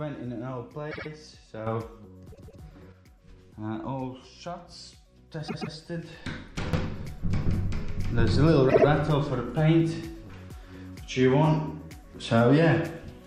went in another place, so uh, all shots tested. There's a little rattle for the paint, which you want. So yeah,